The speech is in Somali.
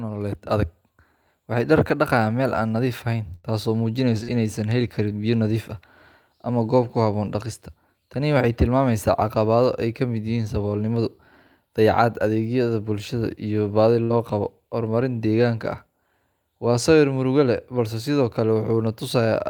nololeed adag. Waxay dhar ka dhaqayaan meel aan nadiif ahayn, taasoo muujinaysa in aysan heli karin biyo nadiif ah ama goob ku habboon dhaqista. Tani waxay tilmaamaysaa caqabado ay ka mid yihiin saboolnimo, dayacaad adeegyada bulsho, iyo baahi loo qabo horumarin deegaanka ah. Waa sawir murugo leh, balse sidoo kale wuxuu na tusayaa